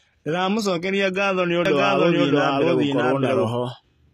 Ndĩramũcokeria ngatho nĩ ũndũ wa gũthie na mbere gũkorwo na roho.